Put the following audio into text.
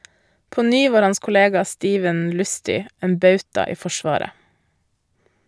På ny var hans kollega Steven Lustü en bauta i forsvaret.